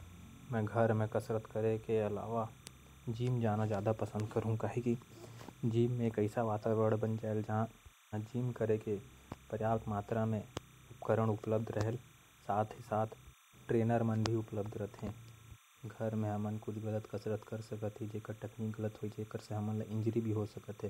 मैं घर में कसरत करे से बढ़िया जिम जाना पसंद करहूं । घर में हमन गलत कसरत कर सकत ही